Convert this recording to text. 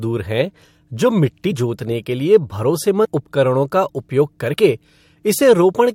हैं जो मिट्टी जोतने के लिए भरोसेमंद उपकरणों का उपयोग करके इसे रोपण